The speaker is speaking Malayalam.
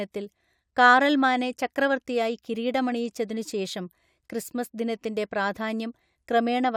ദിനത്തിൽ കാറൽമാനെ ചക്രവർത്തിയായി കിരീടമണിയിച്ചതിനുശേഷം ക്രിസ്മസ് ദിനത്തിന്റെ പ്രാധാന്യം ക്രമേണ